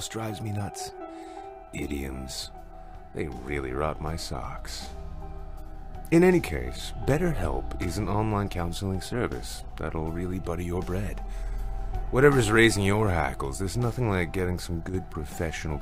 drives me nuts? Idioms. They really rot my socks. In any case, BetterHelp is an online counseling service that'll really butter your bread. Whatever's raising your hackles, there's nothing like getting some good professional